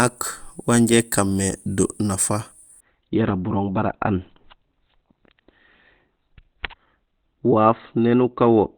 Énaak wanja ékan mé do nafa yara burooŋ bara aan: waaf néni ukan wo